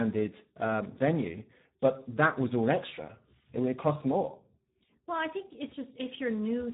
branded um, venue, but that was all extra. It would cost more. Well, I think it's just if you're new